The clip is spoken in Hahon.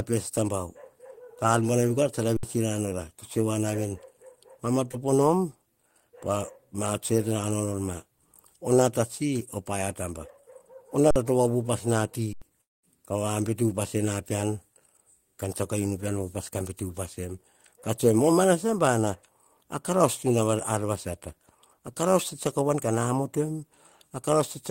pe sata bau. Ar buanavi tsara vets inana nora. Maopo nom, pa ma tsue no nanao nor ma. Nata tsi o paia taba. Nata to va upupas na ti, va bete upas ena pean, kan tsiako a inu pean va upas ka bete upas em, ka tsoe em, o mana subana, karaus tsuna ar va sata, karaus tsa tsiako avoan, ka amotoem, karaus tsa